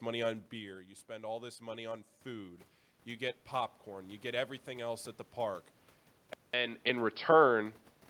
money on beer, you spend all this money on food, you get popcorn, you get everything else at the park. And then in return,